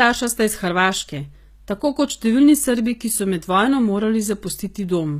starša sta iz Hrvaške, tako kot številni Srbi, ki so med vojno morali zapustiti dom.